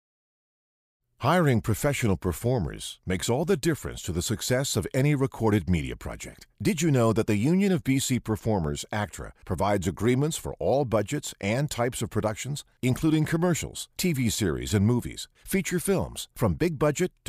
Hiring professional performers makes all the difference to the success of any recorded media project. Did you know that the Union of BC Performers, ACTRA, provides agreements for all budgets and types of productions, including commercials, TV series and movies, feature films, from big budget to